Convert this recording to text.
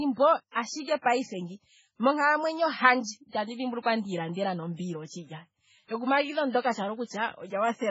ashike payife ngi monkalamwenyo handje, itandi dhimbulukwa ike ndii landela nande ombila otshilaaye, ekumagidho ndika olya kwathelandje